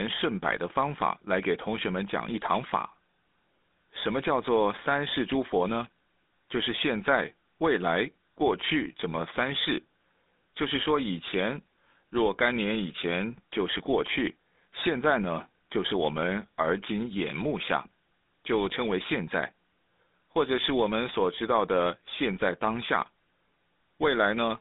顺百的方法来给同学们讲一堂法。什么叫做三世诸佛呢？就是现在、未来、过去这么三世。就是说以前若干年以前就是过去，现在呢就是我们而今眼目下，就称为现在。或者是我们所知道的现在当下，未来呢，